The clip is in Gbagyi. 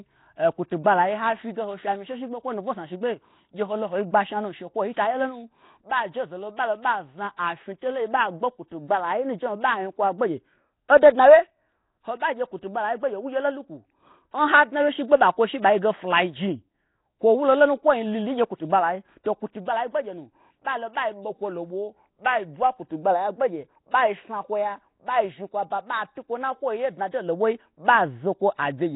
e kwutugbalayi ge hafyi ge hofyi amyishe shigbe kwo nubo sna shigbe gye holo hoi gbashna nu shekwoyi tayelo nu ɓajezolo ɓalo ɓa zna afnyitolo nyi ɓagbe kwutugbalayii nu njehnu ɓanyi kwa gbegye odo dnawye hobagye kwutugbalayi gbegye wugye olo lukwu nha dnawye shigbe nɓa kwoishi ɓai yi kwoge flygill kwo wulo lonu kwoin liliyi ngye kwutugbalayi to kwutugbalayia gbegye nu ɓalo ɓai bokwo lobwo ɓai bwa kwutugbalayi agbegye ɓai sna kwoya ɓai zhnikwoa ba ɓai tukwona kwo yednado loɓoi ɓai zokwo abye gye.